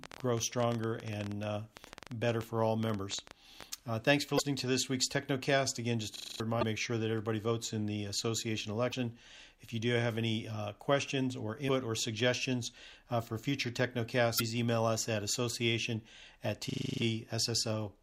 grow stronger and uh, better for all members. Uh, thanks for listening to this week's Technocast. Again, just reminder make sure that everybody votes in the association election. If you do have any uh, questions or input or suggestions uh, for future Technocasts, please email us at association at tupssofoa.org